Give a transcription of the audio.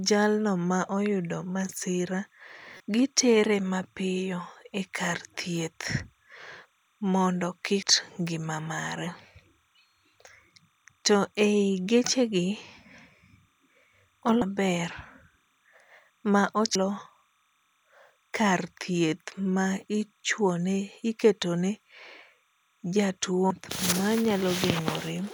jalno ma oyudo masira gitere mapiyo ekar thieth mondo kik ngima mare. To eigechegi, olose maber ma ochalo kar thieth ma ichuone iketone ja tuo yath manyalo geng'o rem